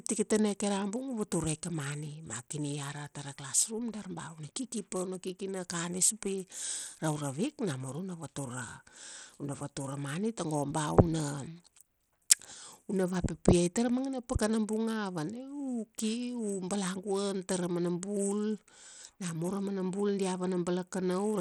tikatika tana ke ra bung u vatur raika man. Ma kini ara tara classroom dar ba una kiki pa, una kiki na kadis upi, raura week namur una vatur ra, una vatur ramani tago ba una, una vapipiai tara mangana pakana bung ava? Na u ki u balaguan tara mana bul, namur a mana bul dia vana balakanau